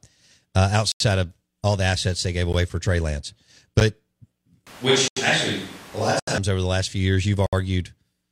uh, outside of all the assets they gave away for Trey Lance. But which actually, a lot of times over the last few years, you've argued,